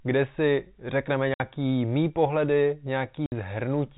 kde si řekneme nějaký mý pohledy, nějaký zhrnutí